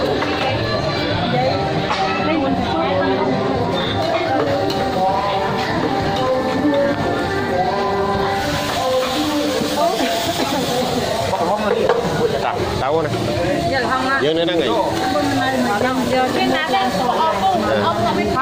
xấu nè dương nó đang nghỉ